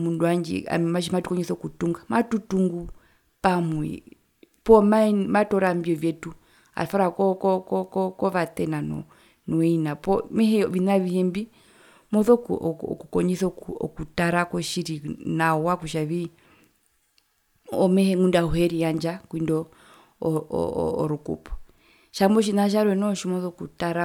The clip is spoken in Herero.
omundu wandje ami tjimatukondjisa okutunga matutungu pamwe poo mae matoora imbyo vyetu atwara ko ko ko kovatena noo ina mehe ovina mbi avihe mbi moso ku kutarako nawa kutjavii mehee ngunda auhiyeriyandja kwindo oo oo orukupo, tjaambo tjina tjarwe noho tjimoso kutarako